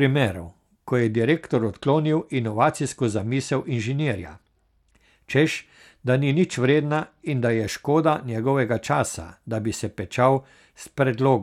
primerov, ko je direktor odklonil inovacijsko zamisel inženirja, češ da ni nič vredna in da je škoda njegovega časa, da bi se pečal s predlogom.